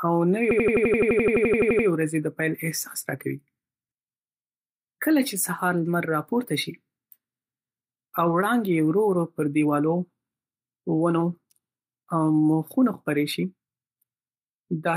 او نوې ورځې د پیل احساس راکوي. کله چې سهار لمر راپورته شي، او وړانګې ورو ورو پر دېوالو، ونو، او مخونو خپرې شي،